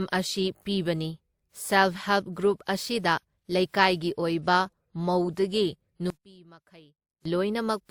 ꯑꯁꯤ ꯄꯤꯕꯅꯤ, self help group ꯑꯁꯤꯗ ꯂꯩꯀꯥꯏꯒꯤ ꯑꯣꯏꯕ ꯃꯧꯗꯒꯤ ꯅꯨꯄꯤ ꯃꯈꯩ ꯂꯣꯏꯅꯃꯛ